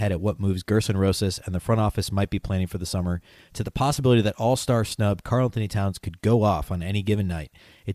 at what moves Gersson Rosas and the front office might be planning for the summer, to the possibility that all star snub Karl-Anthony Towns could go off on any given night, it's